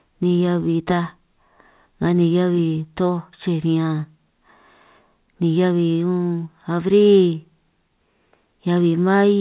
ni heabi ta ni heabi toj chej riñan, ni heabi unn abril, heabi mahiu,